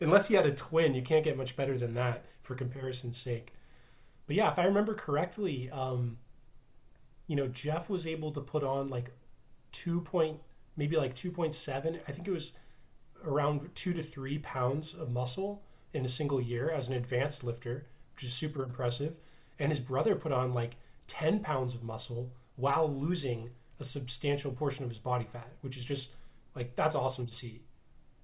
unless he had a twin, you can't get much better than that for comparison's sake. But yeah, if I remember correctly, um, you know, Jeff was able to put on like two point, maybe like 2.7. I think it was around two to three pounds of muscle in a single year as an advanced lifter, which is super impressive. And his brother put on like 10 pounds of muscle while losing a substantial portion of his body fat, which is just like that's awesome to see.